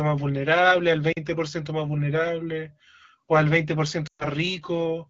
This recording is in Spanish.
más vulnerable, al 20% más vulnerable, o al 20% rico,